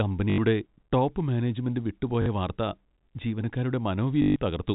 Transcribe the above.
കമ്പനിയുടെ top management വിട്ടുപോയ വാർത്ത ജീവനക്കാരുടെ മനോവീര്യം തകർത്തു.